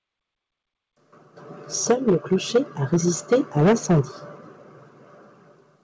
Seul le clocher a résisté à l'incendie.